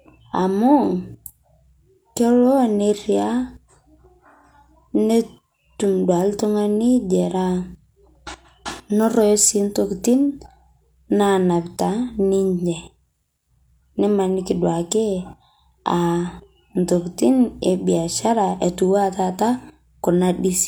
amu keloo neeria netuum duake ltung'ani jeraha [cs , norooyo sii ntokitin naanapita ninyee. Nimanikii duake aa ntokitin ebiashara etua tata kuna ndisii.